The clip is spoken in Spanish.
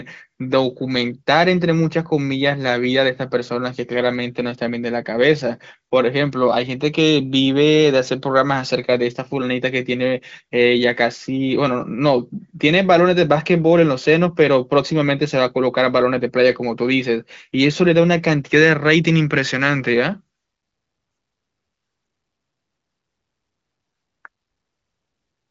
documentar, entre muchas comillas, la vida de estas personas que claramente no están bien de la cabeza. Por ejemplo, hay gente que vive de hacer programas acerca de esta fulanita que tiene eh, ya casi, bueno, no, tiene balones de básquetbol en los senos, pero próximamente se va a colocar balones de playa, como tú dices. Y eso le da una cantidad de rating impresionante, ¿ya?